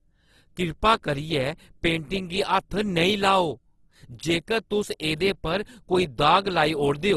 कृपा करियै पेंटिंगें गी हत्थ नेईं लाओ! जेकर तुस एह्दे पर कोई दाग लाई ओड़दे